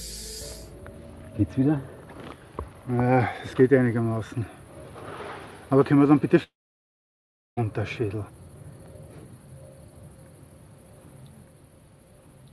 Geht's wieder? Äh, es geht einigermaßen. Aber können wir dann bitte brummt der Schädel.